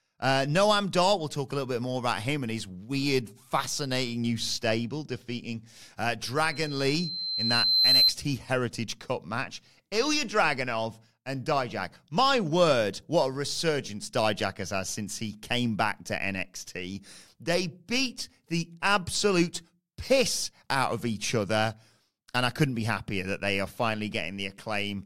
Uh, Noam Dar, we'll talk a little bit more about him and his weird, fascinating new stable, defeating uh, Dragon Lee in that NXT Heritage Cup match. Ilya Dragunov and Dijak. My word, what a resurgence Dijak has had since he came back to NXT. They beat the absolute piss out of each other and I couldn't be happier that they are finally getting the acclaim